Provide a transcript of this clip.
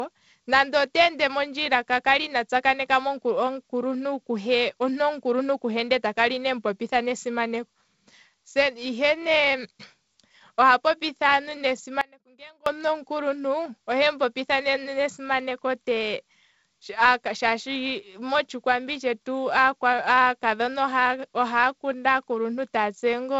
nande oteend emondjil ka kala ina tsakaneka omukuluntu kuhe ndele takala inemu popitha nesimaneko, he nee oha popitha aantu nesimaneko, ngele omukuluntu ohemu popitha nesimaneko shaashi mo- motshikwambi tshetu aakadhona oha- ohaakundu aakuluntu taatsu oongolo